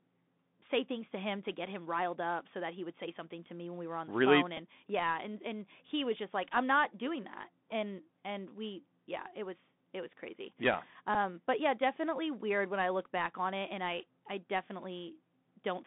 say things to him to get him riled up so that he would say something to me when we were on the really? phone and yeah and and he was just like I'm not doing that and and we yeah it was it was crazy yeah um but yeah definitely weird when I look back on it and I I definitely don't